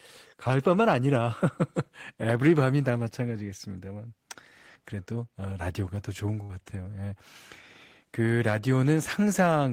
가을밤만 아니라 에브리 밤이 다 마찬가지겠습니다만 그래도 어, 라디오가 더 좋은 것 같아요. 예. 그 라디오는 상상을